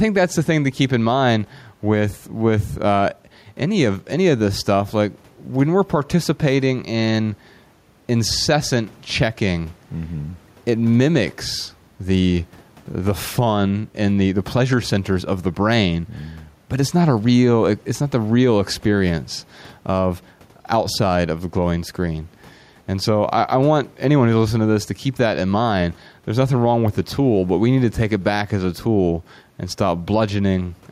think that's the thing to keep in mind with with uh, any of any of this stuff. Like when we're participating in incessant checking, mm-hmm. it mimics the the fun and the the pleasure centers of the brain, mm. but it's not a real. It's not the real experience of outside of the glowing screen. And so I, I, want anyone who's listening to this to keep that in mind. There's nothing wrong with the tool, but we need to take it back as a tool and stop bludgeoning